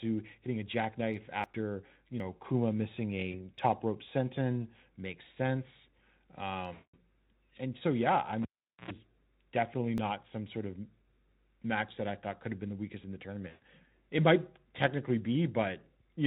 hitting a jackknife after, you know, Kuma missing a top rope senton makes sense. Um, and so, yeah, I was definitely not some sort of match that I thought could have been the weakest in the tournament. It might technically be, but, you